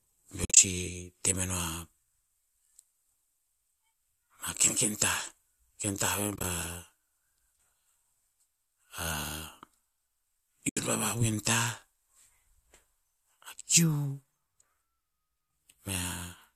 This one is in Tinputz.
beo si temeno a ma kenken tah. Ken tah ve ba, a iun vavavoen tah, a kiu, mea,